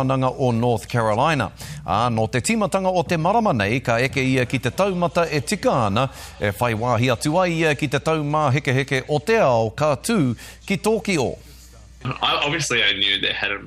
wānanga o North Carolina. A no te timatanga o te marama nei, ka eke ia ki te taumata e tika ana, e whai wāhi ia ki te tau mā heke heke o te ao ka tū ki Tokyo. Tokyo. I, obviously, I knew there hadn't